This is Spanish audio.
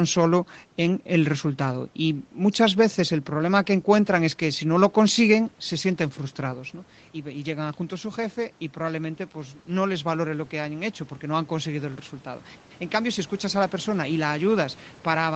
solo en el resultado. Y muchas veces el problema que encuentran es que si no lo consiguen, se sienten frustrados. ¿no? Y, llegan junto a su jefe y probablemente pues, no les valore lo que han hecho porque no han conseguido el resultado. En cambio, si escuchas a la persona y la ayudas para